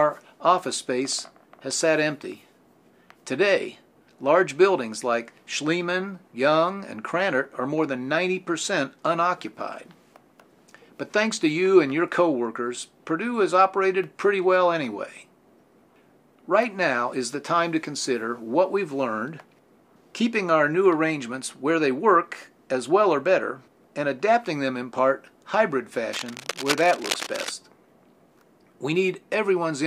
our office space has sat empty. Today, large buildings like Schleman, Young, and Krannert are more than 90% unoccupied. But thanks to you and your coworkers, Purdue has operated pretty well anyway. Right now is the time to consider what we've learned, keeping our new arrangements where they work as well or better, and adapting them in part hybrid fashion where that looks best. We need everyone's